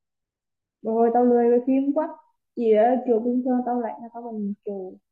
hồi tao lười với phim quá. Chỉ là kiểu bình thường tao lạnh là tao vẫn kiểu